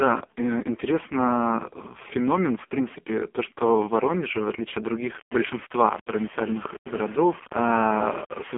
да, э, интересно э, феномен, в принципе, то, что в Воронеже, в отличие от других большинства провинциальных городов, а,